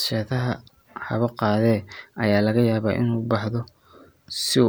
(hawo-qaade) ayaa laga yaabaa in loo baahdo si